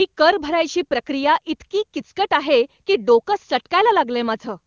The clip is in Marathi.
ही कर भरायची प्रक्रिया इतकी किचकट आहे की डोकं सटकायला लागलंय माझं!